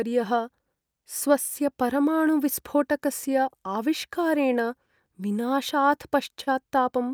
स्वस्य परमाणुविस्फोटकस्य आविष्कारेण विनाशात् पश्चात्तापं